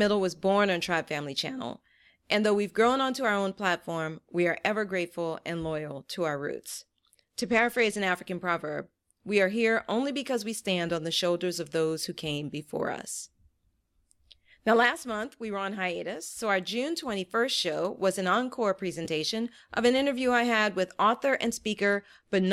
Middle was born on Tribe Family Channel, and though we've grown onto our own platform, we are ever grateful and loyal to our roots. To paraphrase an African proverb, we are here only because we stand on the shoulders of those who came before us. Now, last month we were on hiatus, so our June 21st show was an encore presentation of an interview I had with author and speaker